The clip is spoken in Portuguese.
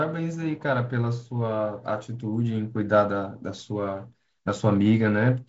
parabéns aí, cara, pela sua atitude em cuidar da, da sua, da sua amiga, né?